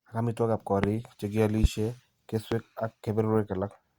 ak amitwogikap kooriik , che kialisye , kesweek , ak kebeberwek alak .